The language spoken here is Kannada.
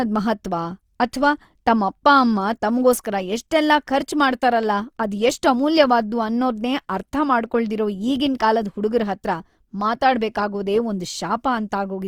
ಮಹತ್ತ್ವ ಅಥ್ವಾ ತಮ್ ಅಪ್ಪ ಅಮ್ಮ ತಮ್ಗೋಸ್ಕರ ಎಷ್ಟೆಲ್ಲ ಖರ್ಚ್‌ ಮಾಡ್ತಾರಲ ಅದ್‌ ಎಷ್ಟ್‌ ಅಮೂಲ್ಯವಾದ್ದು ಅನ್ನೋದ್ನೇ ಅರ್ಥ ಮಾಡ್ಕೊಳ್ದಿರೋ ಈಗಿನ್‌ ಕಾಲದ್‌ ಹುಡ್ಗುರ್‌ ಹತ್ರ ಮಾತಾಡ್ಬೇಕಾಗೋದೇ ಒಂದ್‌ ಶಾಪ ಅಂತಾಗೋಗಿದೆ